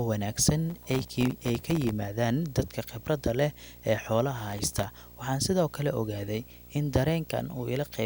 wanaagsan ay ka yimaadaan dadka khibradda leh ee xoolaha haysta. Waxaan sidoo kale ogaaday in dareenkan uu ila